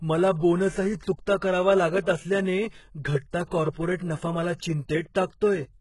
मला बोनसही चुकता करावा लागत असल्याने, घटता कॉर्पोरेट नफा मला चिंतेत टाकतोय.